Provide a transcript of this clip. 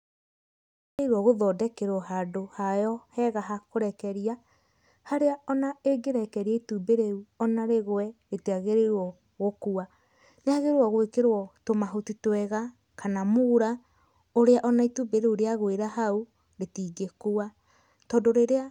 yagĩrĩirwo gũthondekerwo handũ hayo hega ha kũrekeria, harĩa ona ĩngĩrekeria itumbĩ rĩu ona rĩgwe rĩtiagĩrĩirwo gũkua. Nĩ yagĩrĩirwo gwĩkĩrwo tũmahuti twega kama mura, ũrĩa ũna itumbĩ rĩu rĩa gwĩra hau, rĩtingĩkua. Tondũ rĩrĩa